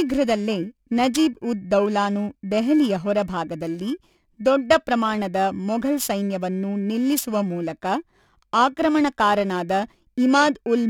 ಶೀಘ್ರದಲ್ಲೇ, ನಜೀಬ್-ಉದ್-ದೌಲಾನು ದೆಹಲಿಯ ಹೊರಭಾಗದಲ್ಲಿ ದೊಡ್ಡ ಪ್ರಮಾಣದ ಮೊಘಲ್‌ ಸೈನ್ಯವನ್ನು ನಿಲ್ಲಿಸುವ ಮೂಲಕ ಆಕ್ರಮಣಕಾರನಾದ ಇಮಾದ್-ಉಲ್-ಮುಲ್ಕ್